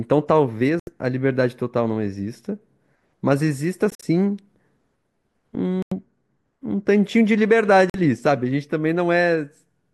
Então, talvez a liberdade total não exista, mas exista sim um, um tantinho de liberdade ali, sabe? A gente também não é,